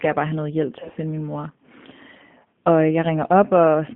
skal jeg bare have noget hjælp til at finde min mor. Og jeg ringer op og